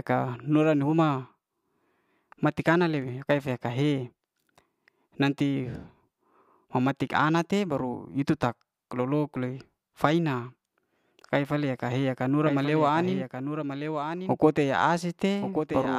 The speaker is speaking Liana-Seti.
ya'ka noran'ruma mati kana le kai'fe ka- he nanti ama'ti anak te baru itu tak lo- lok le, fai'na kaifale ka'he ka nur male'wa ai'nin ho kote ais'ite baru